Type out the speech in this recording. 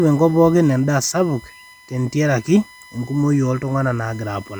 enkop pooki en'daa sapuk te ntiaraki enkumoi oo ltung'anak nagira